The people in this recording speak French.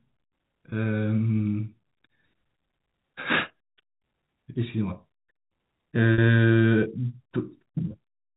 Euh, excusez-moi. Euh, do-